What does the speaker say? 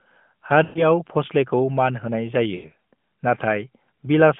हारियाव भोंसलेखौ मान होनाय जायो , नाथाय बिलासआव